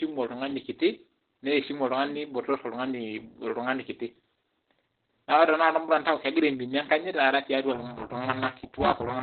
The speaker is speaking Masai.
kiti oinyati oltungani k,na ore ore ormutandao kegira aiminie enkanyit toltunganak